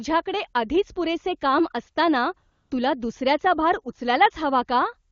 तुझ्याकडे आधीच पुरेसे काम असताना तुला दुसऱ्याचा भार उचलायलाच हवा का?